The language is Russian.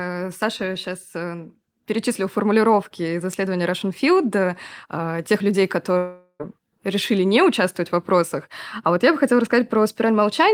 Саша сейчас э, перечислил формулировки из исследования Russian Field а, тех людей, которые решили не участвовать в вопросах. А вот я бы хотела рассказать про спираль молчания.